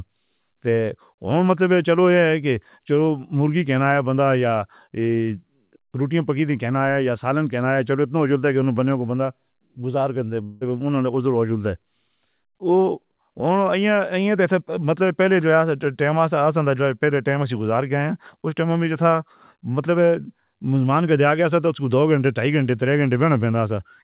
چلو ایہہ ہے کے چلو مرغی کہنایا بندہ یا۔ ایہہ روٹی پکی تھی۔ کہنا ہے یا سالن کہنا ہے چلو اُن بنیئوں کو بندہ گزار کر دے۔ اُنہوں نے عجوب سے مطلب پہلے جو گزار گئے ہیں، اُس وقت وچ جو تھا مطلب دو گھنٹے، ڈھائی گھنٹے، ترے گھنٹے۔